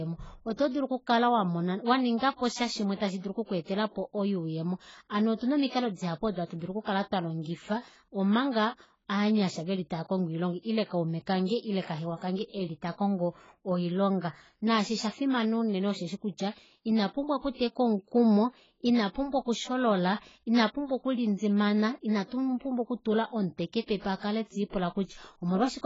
otodulu okukala wamona waningaposha shimwe tashi dulu oku kweetelapo oyuuyemo hano otuna omikalo dihapu odo hatu dulu okukala twalongifa omanga aanyasha veli taakongo oilonga ile kaume kange ile kahewa kange eli takongo oilonga naashi shafimana unene osheshi kutya ina pumbwa outeka omukumo ina pumbwa okusholola ina pumbwa okulindimana ina pumbwa okutula omutwe kepepe akale tiipula kutya omolwashike